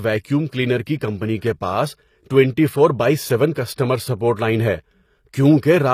vacuum cleaner کی company کے پاس twenty four by seven customer support line ہے کیونکہ